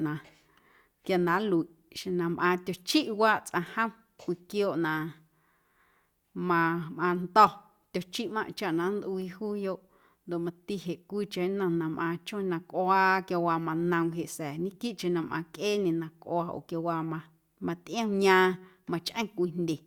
na quia na nluiꞌ xeⁿ na mꞌaaⁿ tyochiꞌ waaꞌ tsꞌaⁿ jom cwii quiooꞌ na ma mꞌaaⁿndo̱ tyochiꞌmꞌaⁿꞌ chaꞌ na nntꞌuii juuyoꞌ ndoꞌ mati jeꞌ cwiicheⁿ nnom na mꞌaaⁿ chmeiiⁿ na cꞌuaa quiawaa manoom jeꞌ sa̱a̱ ñequiiꞌcheⁿ na mꞌaⁿcꞌeeñe na cꞌuaa oo quiawaa ma matꞌiomyaaⁿ machꞌeⁿ cwii jndye